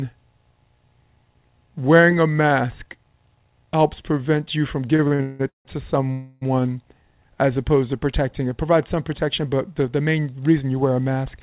wearing a mask helps prevent you from giving it to someone as opposed to protecting. It provides some protection, but the, the main reason you wear a mask,